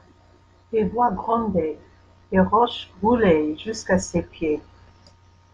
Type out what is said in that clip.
Des voix grondaient, des roches roulaient jusqu’à ses pieds.